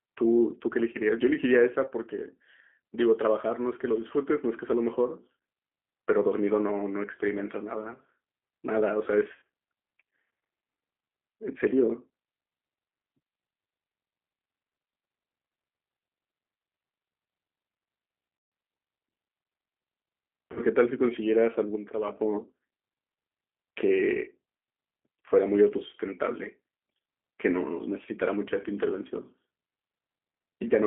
¿Tú, tú qué elegirías? Yo elegiría esa porque Digo, trabajar no es que lo disfrutes, no es que sea lo mejor, pero dormido no, no experimentas nada. Nada, o sea, es en serio. Pero ¿qué tal si consiguieras algún trabajo que fuera muy autosustentable, que no necesitara mucha de tu intervención y ya no